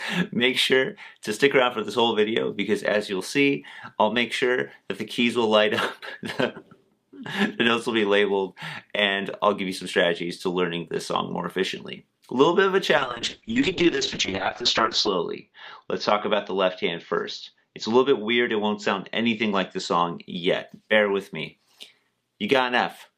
make sure to stick around for this whole video because as you'll see, I'll make sure that the keys will light up, the, the notes will be labeled, and I'll give you some strategies to learning this song more efficiently. A little bit of a challenge. You can do this, but you have to start slowly. Let's talk about the left hand first. It's a little bit weird. It won't sound anything like the song yet. Bear with me. You got an F.